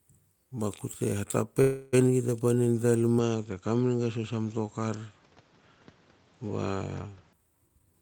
bakute hatapa naga lme. kue kamenga sohsa mtokar ba